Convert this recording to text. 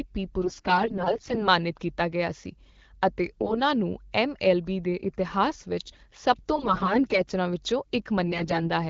ਪੁਰਸਕਾਰ ਨਾਲ ਸਨਮਾਨਿਤ ਕੀਤਾ ਗਿਆ ਸੀ ਅਤੇ ਉਨ੍ਹਾਂ ਨੂੰ ਐੱਮਐੱਲਬੀ ਦੇ ਇਤਿਹਾਸ ਵਿੱਚ ਸਭ ਤੋਂ ਮਹਾਨ ਕੈਚਰਾਂ ਵਿੱਚੋਂ ਇੱਕ ਮੰਨਿਆ ਜਾਂਦਾ ਹੈ।